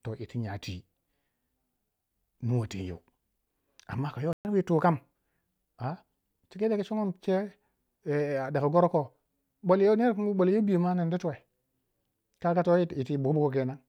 to yiti nya twi nuwei teng yeu amma kayo ner wi tu kam cika ki congo yin ce a daga goro ko, bol yo ner wukange bolyo wu biyo ma, ninga man yo twiwe, kaga to twi bu kenan